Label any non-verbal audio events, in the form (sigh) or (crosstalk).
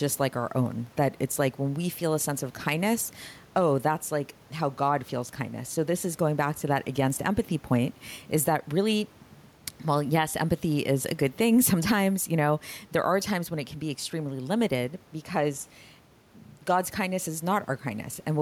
just like our own that it's like when we feel a sense of kindness oh, that's like how God feels kindness. So this is going back to that against empathy point is that really well, yes, empathy is a good thing (laughs) sometimes, you know, there are times when it can be extremely limited because God's kindness is not our kindness. And